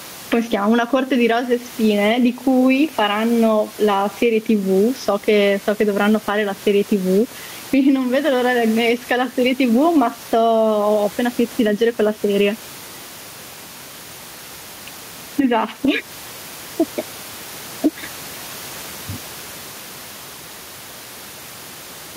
come si chiama? Una corte di rose e spine, di cui faranno la serie TV. So che, so che dovranno fare la serie TV, quindi non vedo l'ora che esca la serie TV, ma sto, ho appena finito di leggere quella serie. Disastro.